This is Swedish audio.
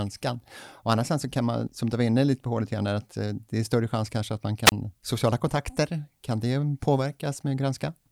grönskan. Och annars så kan man, som du var inne lite på lite grann, att eh, det är större chans kanske att man kan, sociala kontakter, kan det påverkas med grönska?